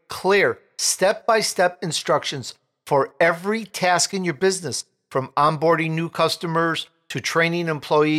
clear, step by step instructions for every task in your business, from onboarding new customers to training employees